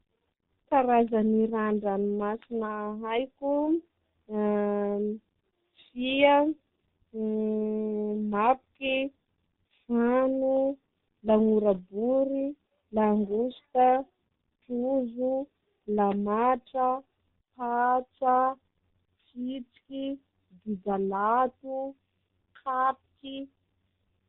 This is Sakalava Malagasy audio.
Karazagny raha an-dranomasina haiko: fia, mapiky, fano, lamoraboro, langosta, trozo, lamatra, patsa, tsitsiky, gigalato, kapiky.